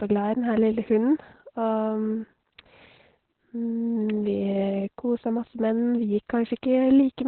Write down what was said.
i den her lille hunden, og vi kosa masse med den, vi gikk kanskje ikke like